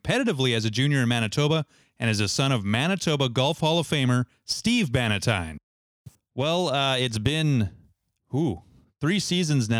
competitively as a junior in Manitoba and is a son of Manitoba Golf Hall of Famer Steve Bannatyne. Well, uh, it's been who three seasons now